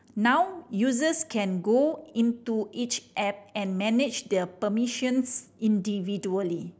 now users can go into each app and manage the permissions individually